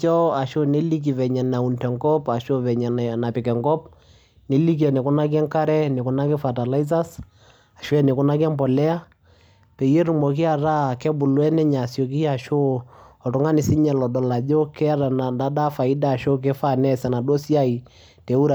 nincho ashu niliki venye naun tenkop ashu venye napik enkop, niliki enikunaki enkare, enikunaki fertilizers ashu enikunaki empolea peyie etumoki ataa kebulu enenye asioki ashu oltung'ani siinye lodol ajo keeta ena daa faida ashu kifaa nees enaduo siai te